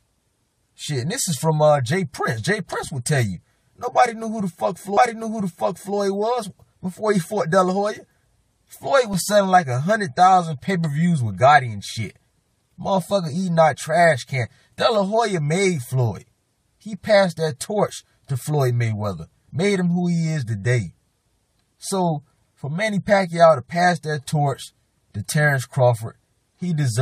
Shit, and this is from uh, Jay Prince. Jay Prince will tell you. Nobody knew who the fuck Floyd was before he fought De La Hoya. Floyd was selling like a hundred thousand pay-per-views with Gatti and shit. Motherfucker eating out trash can. De La Hoya made Floyd. He passed that torch to Floyd Mayweather, made him who he is today. So for Manny Pacquiao to pass that torch to Terence Crawford, he deserves